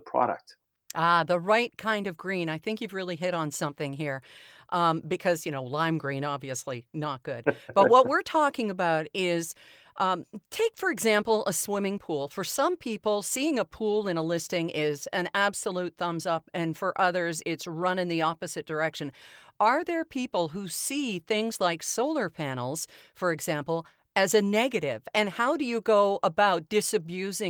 product. Ah, the right kind of green. I think you've really hit on something here um, because, you know, lime green, obviously not good. But what we're talking about is um, take, for example, a swimming pool. For some people, seeing a pool in a listing is an absolute thumbs up, and for others, it's run in the opposite direction. Are there people who see things like solar panels, for example, as a negative? And how do you go about disabusing